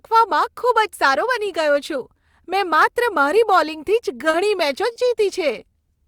નાંખવામાં ખૂબ જ સારો બની ગયો છું. મેં માત્ર મારી બોલિંગથી જ ઘણી મેચો જીતી છે.